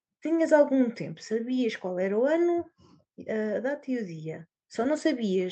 tinhas algum tempo, sabias qual era o ano, ah, a data e o dia. Só não sabias